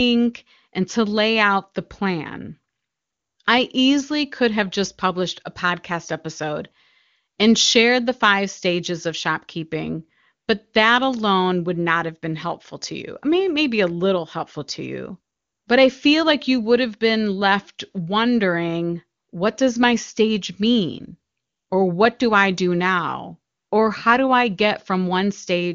think, and to lay out the plan. I easily could have just published a podcast episode and shared the five stages of shopkeeping, but that alone would not have been helpful to you. I mean, maybe a little helpful to you, but I feel like you would have been left wondering what does my stage mean? Or what do I do now? Or how do I get from one stage